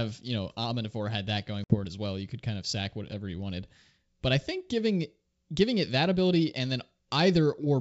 have, you know, Omnivore had that going for it as well. You could kind of sack whatever you wanted. But I think giving giving it that ability and then either or